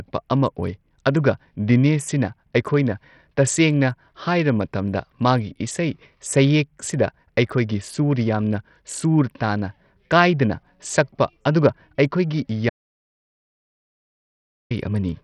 ꯁꯛꯄ ꯑꯃ ꯑꯣꯏ ꯑꯗꯨꯒ ꯗꯤꯅꯦꯁ ꯁꯤꯅ ꯑꯩꯈꯣꯏꯅ ꯇꯁꯦꯡꯅ ꯍꯥꯏꯔ ꯃꯇꯝꯗ ꯃꯥꯒꯤ ꯏꯁꯩ ꯁꯩꯌꯦꯛ ꯁꯤꯗ ꯑꯩꯈꯣꯏꯒꯤ ꯁꯨꯔ ꯌꯥꯝꯅ ꯁꯨꯔ ꯇꯥꯅ ꯀꯥꯏꯗꯅ ꯁꯛꯄ ꯑꯗꯨꯒ ꯑꯩꯈꯣꯏꯒꯤ ꯏꯁꯩ ꯑꯃꯅꯤ꯫